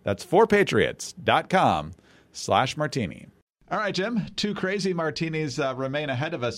That's 4patriots.com slash martini. All right, Jim, two crazy martinis uh, remain ahead of us